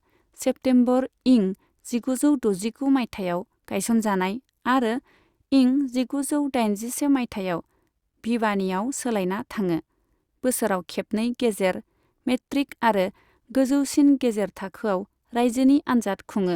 September इं जिगुजौ द'जिगु मायथाइयाव गायसनजानाय आरो इं जिगुजौ दाइनजिसे मायथाइयाव भिवानीआव सोलायना थाङो, बोसोराव खेबनै गेजेर, मेट्रिक आरो गोजौसिन गेजेर थाखोआव राइजोनि आन्जाद खुङो।